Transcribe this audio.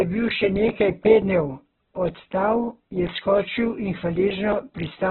bil še nekaj pednjev od tal, je skočil in hvaležno pristal